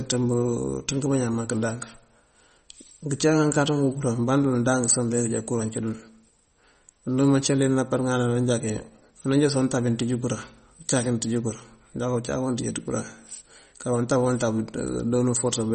indëmb pënţënk bañaan mak ndank. Ngëcáak ngánkáaţ ngun kuraŋ bandërël ndank sá këënjá ne kuraŋ cí dul. Unú mácëlari námpaţ ŋáaţ ananjánke ananjánkin soŋ untábin aţíj kuraŋ, acáakin aţíij kuraŋ. Anjál uncáak waŋ ţíjáaţ kuraŋ, karoo untaboo untab doon uforësá